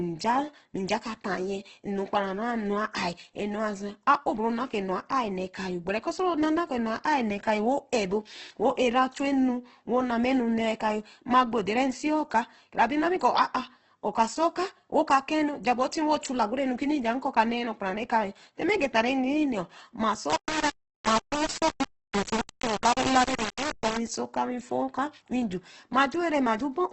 nja ka ta-nyii ɛnu okporo-oh ɛ' ɛnu a ai a aw beri onaa kɔ̄ ɛnu āē nee ka-oh so re onaa kɔ̄ enu āē neeka-yo wo ɛbo wo ɛra chu-enu wo noama neh ka-oh, nma gbo ɛdere re sii oka wo ka keenu ja bo ti wo chu-la krabe-nu kune-jah nkɔ̄ ka nee okporu-u ɛnu-ka-yo tema egita nneneh ma si oka-ra ma foo nsogu we so nkiken olari olari yaa ntor we si oka we nfoo oka we juu ma juu aā ma ju gwa